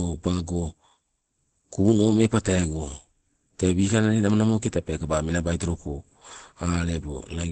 pagago kuunomepa teego tee wikai namo namoona tee peekala menabai toloko,